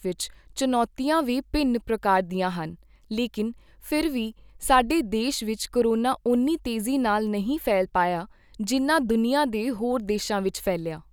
ਵਿੱਚ ਚੁਣੌਤੀਆਂ ਵੀ ਭਿੰਨ ਪ੍ਰਕਾਰ ਦੀਆਂ ਹਨ, ਲੇਕੀਨ ਫਿਰ ਵੀ ਸਾਡੇ ਦੇਸ਼ ਵਿੱਚ ਕੋਰੋਨਾ ਓਨੀ ਤੇਜ਼ੀ ਨਾਲ ਨਹੀਂ ਫੈਲ ਪਾਇਆ, ਜਿੰਨਾ ਦੁਨੀਆ ਦੇ ਹੋਰ ਦੇਸ਼ਾਂ ਵਿੱਚ ਫੈਲਿਆ।